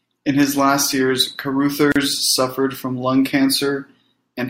In his last years Carruthers suffered from lung cancer and